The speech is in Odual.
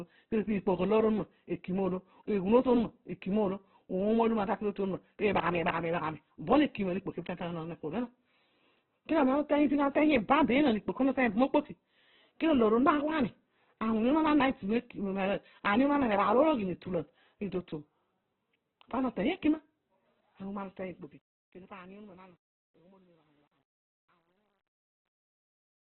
kedio ekima ōolo, eghunotu onuma ekina oolo, ōoma aduma oobaghami oobaghami. Ana bho uteiy ibam benaan kedio ana ughua ni, awuny onuma ighua ni, ani onuma na nogho mebaalo loghi netulan totu pana oteiy ekima ōoma aduma iibaghami iibaghami,